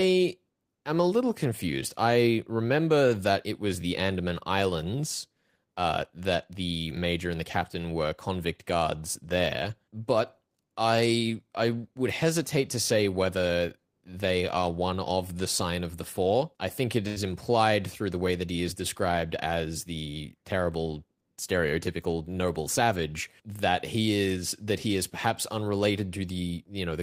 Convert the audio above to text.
I am a little confused. I remember that it was the Andaman Islands uh, that the major and the captain were convict guards there, but I I would hesitate to say whether they are one of the sign of the four. I think it is implied through the way that he is described as the terrible stereotypical noble savage that he is that he is perhaps unrelated to the you know the